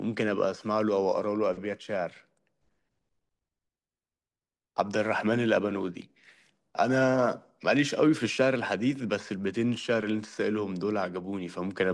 ممكن ابقى اسمع له او اقرا له ابيات شعر عبد الرحمن الابنودي انا ماليش قوي في الشعر الحديث بس البيتين الشعر اللي انت سائلهم دول عجبوني فممكن